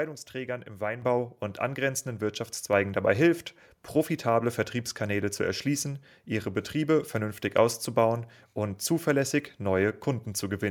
Entscheidungsträgern im Weinbau und angrenzenden Wirtschaftszweigen dabei hilft, profitable Vertriebskanäle zu erschließen, ihre Betriebe vernünftig auszubauen und zuverlässig neue Kunden zu gewinnen.